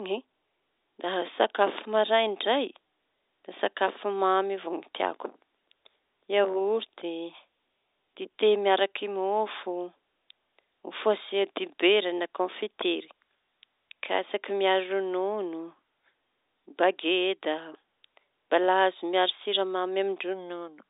raha sakafo maraindray da sakafo mamy avao nitiako: iaorty, dite miaraky mofo, mofo asia dibera na kaonfitiry, katsaky miaro ronono, balahazo miaro siramamy, amy ndronono